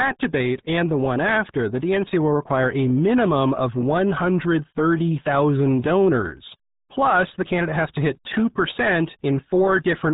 that debate and the one after, the DNC will require a minimum of 130,000 donors. Plus, the candidate has to hit 2% in four different